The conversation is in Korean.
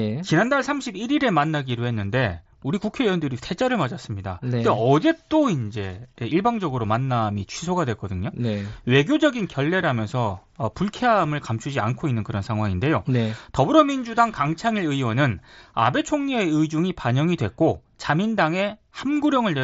예. 지난달 31일에 만나기로 했는데 우리 국회의원들이 세자를 맞았습니다. 네. 근데 어제 또 이제 일방적으로 만남이 취소가 됐거든요. 네. 외교적인 결례라면서 어, 불쾌함을 감추지 않고 있는 그런 상황인데요. 네. 더불어민주당 강창일 의원은 아베 총리의 의중이 반영이 됐고 자민당에 함구령을